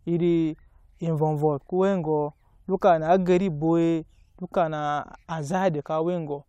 iri envonvɔn ko we onyi duka na aga elan eboi duka na azu edet ka we engokɔ